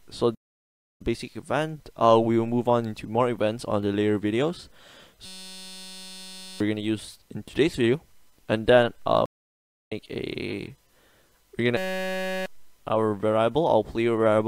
so basic event. Uh, we will move on into more events on the later videos so we're going to use in today's video and then uh, make a we're going to our variable our player variable